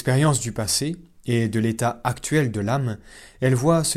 l'expérience du passé, et de l'état actuel de l'âme, elle voit ce